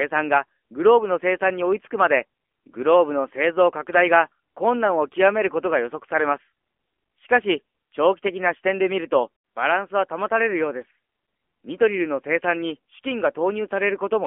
産がグローブの生産に追いつくまで、グローブの製造拡大が困難を極めることが予測されます。しかし、長期的な視点で見ると、バランスは保たれるようです。ニトリルの生産に資金が投入されることも